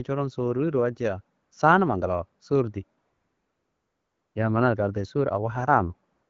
coron soriyiro walcia saanumma ngilawo sor di. Yam manaro kartuyi :« sor awo hara » no.